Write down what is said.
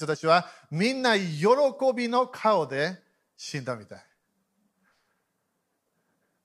人たちはみんな喜びの顔で死んだみたい。